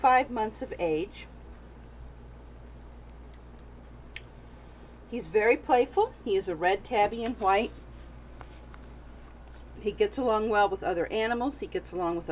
five months of age. He's very playful. He is a red tabby and white he gets along well with other animals, he gets along with